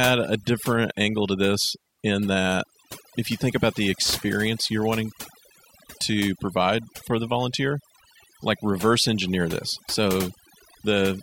a different angle to this in that if you think about the experience you're wanting to provide for the volunteer, like reverse engineer this. So the